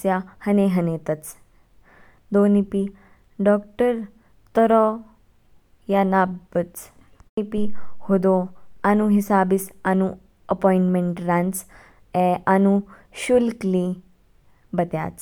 हने हने तच। दोनीपि डॉक्टर तोरो या नाब बच। निपी होदो आनु हिसाब इस आनु अपॉइंटमेंट रांच। ए आनु शुल्क ली बत्याच।